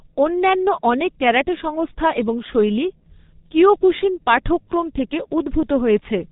অন্যান্য অনেক ক্যারাটে সংস্থা এবং শৈলী কিয়োকুশিন পাঠ্যক্রম থেকে উদ্ভূত হয়েছে।